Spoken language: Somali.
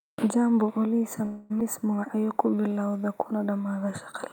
Jambo olly samee liis magacyo ku bilowda kuna dhamaada shaqal